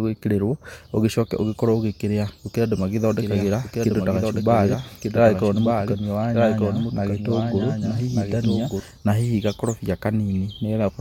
gũgĩkĩrĩrwo ũgĩcoke ũgĩkorwo ũkĩrĩa. Gũkĩrĩ andũ magĩthondekagĩra kĩndũ ta gacumbari karĩa gagĩkoragwo nĩ mũtukanio wa nyanya na gĩtũngũrũ na hihi ndania na hihi gakorobia kanini, nĩ getha